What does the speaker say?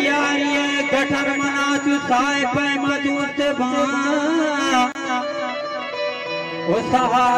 लिया ये गठर मना चु साए पे मजूत बा ओ